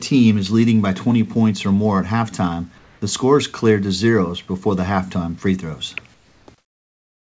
team is leading by 20 points or more at halftime, the score is cleared to zeros before the halftime free throws.